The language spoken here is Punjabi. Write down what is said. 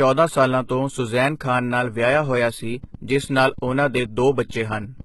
ਚੌਦਾਂ ਸਾਲਾਂ ਤੋਂ ਸੁਜ਼ੈਨ ਖਾਨ ਨਾਲ ਵਿਆਹਿਆ ਹੋਇਆ ਸੀ, ਜਿਸ ਨਾਲ ਉਨ੍ਹਾਂ ਦੇ ਦੋ ਬੱਚੇ ਹਨ।